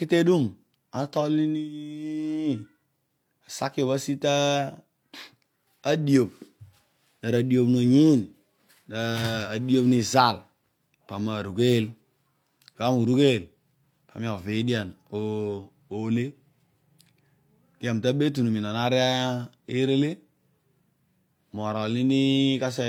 tedum atol nini asaki bho asi ta diobh nara adiob noyiin nadiobh nizal pami narugheel ibami urugheel paami ora edian ole kedio ami tabetonu minon arerele morol nini kaseghe